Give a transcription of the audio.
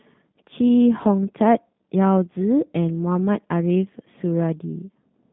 Chee Hong Tat Yao Zi and Mohamed Ariff Suradi